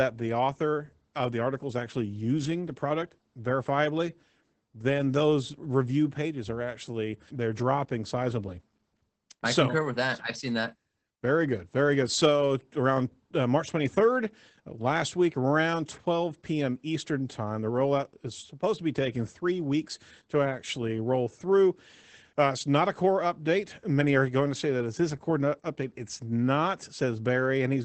that the author of the article is actually using the product verifiably, then those review pages are actually they're dropping sizably. I so, concur with that. I've seen that. Very good, very good. So around uh, March 23rd, last week around 12 p.m. Eastern Time. The rollout is supposed to be taking three weeks to actually roll through. Uh, it's not a core update. Many are going to say that it is a core update. It's not, says Barry, and he's